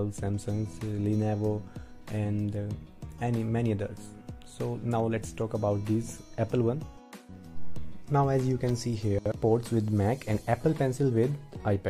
samsung lenovo and uh, any many others so now let's talk about this apple one now as you can see here ports with mac and apple pencil with ipad